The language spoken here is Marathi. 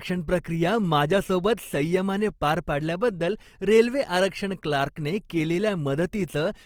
आरक्षण प्रक्रिया माझ्यासोबत संयमाने पार पाडल्याबद्दल रेल्वे आरक्षण क्लार्कने केलेल्या मदतीचं